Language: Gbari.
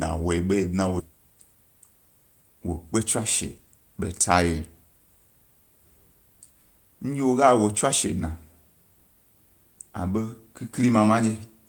dnawo ḃayi, dna wg wo kpe tswashe beta ye, ndye wo ga wo tswashe dna abo khikhiri mama ndye